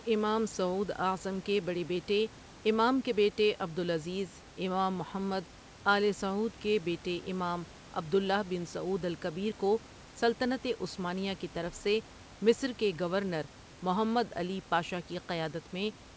امام سعود اعظم کے بڑے بیٹے، امام کے بیٹے عبدالعزیز، امام محمد آلِ سعود کے بیٹے امام عبداللہ بن سعود الکبیر کو سلطنتِ عثمانیہ کی طرف سے مصر کے گورنر محمد علی پاشا کی قیادت میں